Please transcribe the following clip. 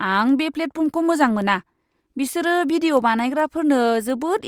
आं बे प्लेटफर्मखौ मोजां मोना। बिसोरो भिडिअ' बानायग्राफोरनो जोबोद